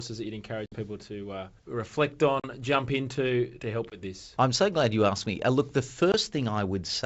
that you'd encourage people to uh, reflect on, jump into to help this? I'm so glad you asked me. Uh, look, the first thing I would